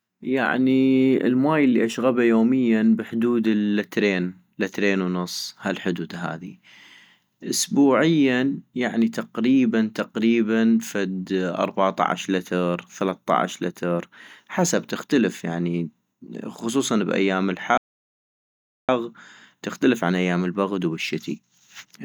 يعنيي الماي الي اشغبا يوميا بحدود اللترين لترين ونص هالحدود هاذي ، اسبوعيا يعني تقريبا تقريبا فد ارباطعش لتر ثلطعش لتر حسب تختلف يعني خصوصا بايام الحغ تختلف عن ايام البغد وبالشتي